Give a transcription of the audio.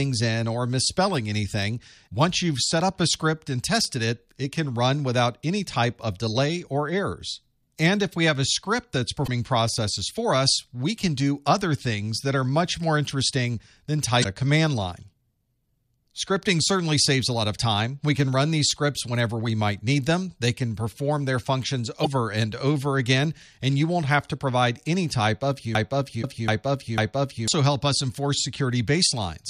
things in or misspelling anything. Once you've set up a script and tested it, it can run without any type of delay or errors. And if we have a script that's performing processes for us, we can do other things that are much more interesting than typing a command line. Scripting certainly saves a lot of time. We can run these scripts whenever we might need them. They can perform their functions over and over again, and you won't have to provide any type of human also help us enforce security baselines.